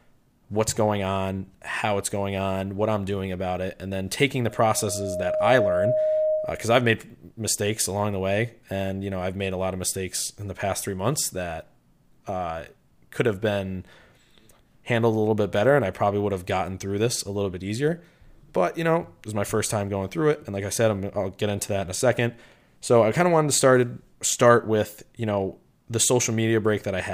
what's going on, how it's going on, what I'm doing about it, and then taking the processes that I learn because uh, I've made mistakes along the way, and you know I've made a lot of mistakes in the past three months that uh, could have been handled a little bit better, and I probably would have gotten through this a little bit easier. But you know, it was my first time going through it, and like I said, I'm, I'll get into that in a second. So I kind of wanted to started start with you know the social media break that I